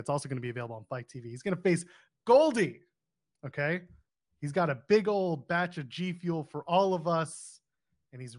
It's also going to be available on FITE TV. He's going to face Goldie. Okay, he's got a big old batch of G Fuel for all of us, and he's